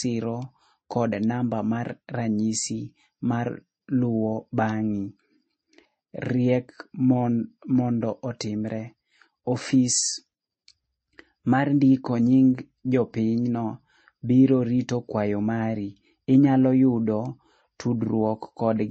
siro kod namba mar ranyisi mar luwo bang'i. Riek mondo otimre. Ofis mar ndiko nying jopinyno biro rito kwayo mari. Inyalo yudo tudruok kodgi